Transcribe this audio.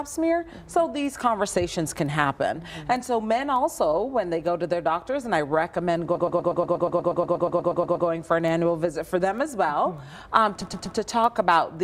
smear, so these conversations can happen. Mm -hmm. And so men also, when they go to their doctors, and I recommend going for an annual visit for them as well, mm -hmm. um, to talk about